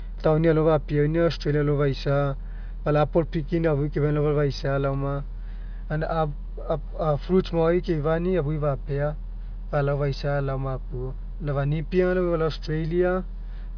taoni alo fapiauaina australia alo faisa. Falao apple picking afui keifani'i falao faisa laoma. Gaina ape fruits maoai keifani'i afui fapea falao faisa laoma puo lau efau nipi aga falao australia